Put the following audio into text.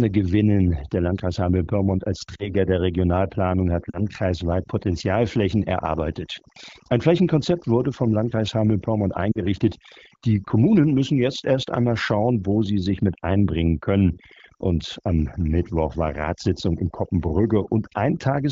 gewinnen. Der Landkreis Hameln-Pyrmont als Träger der Regionalplanung hat landkreisweit Potenzialflächen erarbeitet. Ein Flächenkonzept wurde vom Landkreis Hameln-Pyrmont eingerichtet. Die Kommunen müssen jetzt erst einmal schauen, wo sie sich mit einbringen können. Und am Mittwoch war Ratssitzung in Koppenbrügge und ein